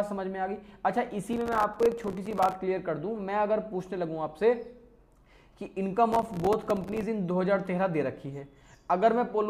समझ में आ गई अच्छा इसी में मैं आपको एक छोटी सी बात क्लियर कर दूँ मैं अगर पूछने लगूँ आपसे कि इनकम ऑफ बोथ कंपनीज इन दो दे रखी है अगर मैं बोलूँ